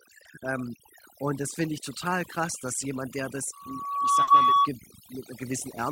Ähm, und das finde ich total krass, dass jemand, der das, ich sag mal, mit, ge mit einer gewissen